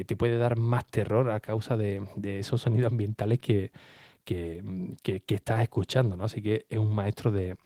te puede dar más terror a causa de, esos sonidos ambientales que que, estás escuchando, ¿no? Así que es un maestro de